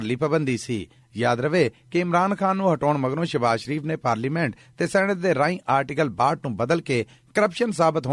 ਲਈ ਪਾਬੰਦੀ ਸੀ ਯਾਦ ਰਵੇ ਕਿ ਇਮਰਾਨ ਖਾਨ ਨੂੰ ਹਟਾਉਣ ਮਗਰੋਂ ਸ਼ਬਾਜ਼ ਸ਼ਰੀਫ ਨੇ ਪਾਰਲੀਮੈਂਟ ਤੇ ਸੈਨੇਟ ਦੇ ਰਾਈ ਆਰਟੀਕਲ 62 ਨੂੰ ਬਦਲ ਕੇ ਕਰਪਸ਼ਨ ਸਾਬਤ